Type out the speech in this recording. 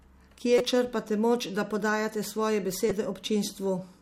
Kje črpate moč, da podajate svoje besede občinstvu?